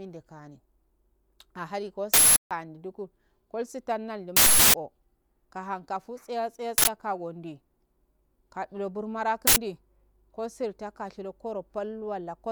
nde kane a hadi kositaka andi dugu gosita na num sumgo kahan kafu tsiya tsiya kagendi kadudo burmara kundi kosel ta kashido koro pul wala